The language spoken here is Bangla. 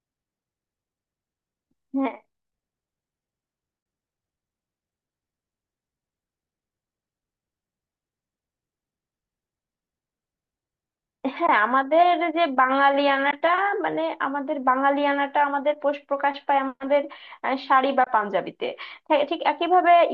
হ্যাঁ হ্যাঁ আমাদের যে বাঙালিয়ানাটা মানে আমাদের বাঙালিয়ানাটা আমাদের পোষ প্রকাশ পায় আমাদের আহ, শাড়ি বা পাঞ্জাবিতে হ্যাঁ, ঠিক একইভাবে